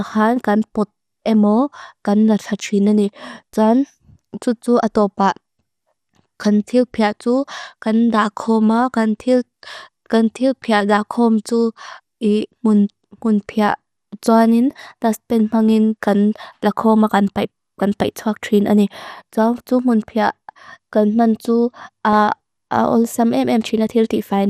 lakhan, kan pot emo, kan latak china ni. Tuan tsu tu ato pa, kan til pia tu, kan dakoma, kan til pia dakom tu i mun pia tuanin, tas penpangin, kan lakoma, kan baitak china ni. Tso tsu mun pia kan man tsu ul sam em em china til tifai